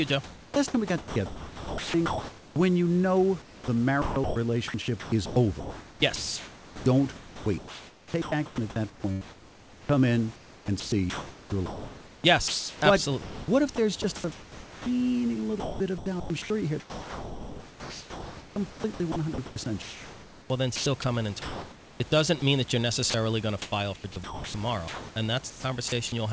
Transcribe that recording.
you, Joe. Last time we got together, you were saying when you know the marital relationship is over. Yes. Don't wait. Take action at that point. Come in and see your lawyer. Yes, but absolutely. What if there's just a, a, tiny little bit of doubt? I'm sure you hear this. Well, I'm just not completely 100% sure. Well, then still come in and talk it doesn't mean that you're necessarily going to file for divorce tomorrow and that's the conversation you'll